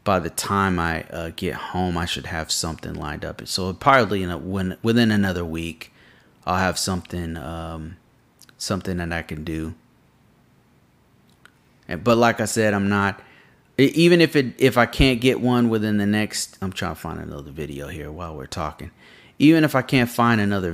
by the time I uh, get home, I should have something lined up. So probably in a, when within another week, I'll have something um, something that I can do. And, but like I said, I'm not even if it if I can't get one within the next. I'm trying to find another video here while we're talking. Even if I can't find another